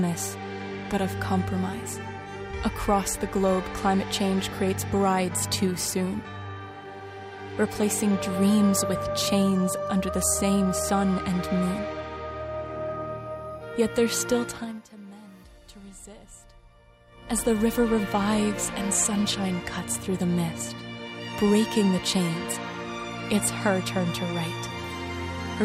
promise, but of compromise. Across the globe, climate change creates brides too soon, replacing dreams with chains under the same sun and moon. Yet there's still time to mend, to resist, as the river revives and sunshine cuts through the mist, breaking the chains it's her turn to write. Her